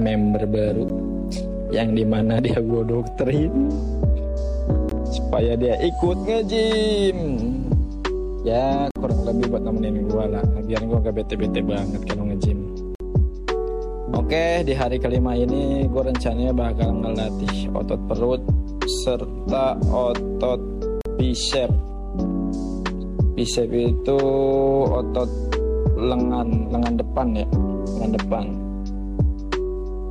member baru Yang dimana dia gue doktrin Supaya dia ikut nge-gym Ya kurang lebih buat temenin gue lah Biar gue gak bete-bete banget kalau nge-gym Oke, di hari kelima ini gue rencananya bakal ngelatih otot perut serta otot bicep. Bicep itu otot lengan, lengan depan ya, lengan depan.